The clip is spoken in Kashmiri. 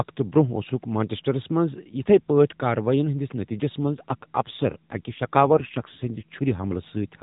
وقتہٕ برٛونٛہہ اوسُکھ مانچسٹرَس منٛز یِتھی پٲٹھۍ کارروٲیین ہٕنٛدِس نٔتیٖجس منٛز اکھ اَفسَر اَکہِ شکاوَر شخٕص سٕنٛدِ چھرِ حملہٕ سۭتۍ